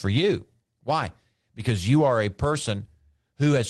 for you. Why? Because you are a person who has